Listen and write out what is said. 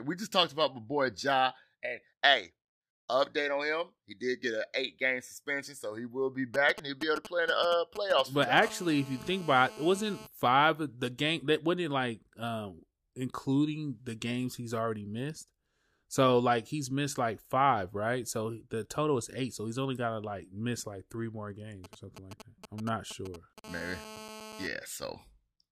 We just talked about my boy Ja, and hey, update on him. He did get an eight game suspension, so he will be back and he'll be able to play in the uh, playoffs. But now. actually, if you think about it, it wasn't five the game that wasn't like um including the games he's already missed. So like he's missed like five, right? So the total is eight. So he's only got to like miss like three more games or something like that. I'm not sure. Maybe. Yeah. So